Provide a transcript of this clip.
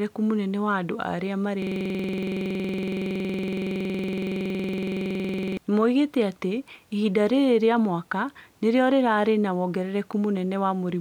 mũnene wa andũ arĩa marĩ nĩ moigĩte atĩ ihinda rĩrĩ rĩa mwaka nĩrĩo rĩraarĩ na wongerereku mũnene wa mũrimũ